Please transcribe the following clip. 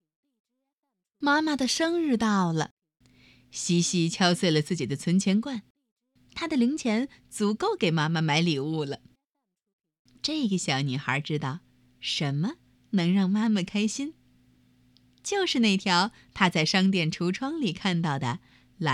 妈妈的生日到了，西西敲碎了自己的存钱罐，她的零钱足够给妈妈买礼物了。这个小女孩知道，什么能让妈妈开心？就是那条她在商店橱窗里看到的